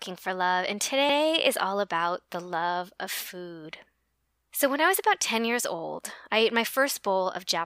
looking for love, and today is all about the love of food. So, when I was about 10 years old, I ate my first bowl of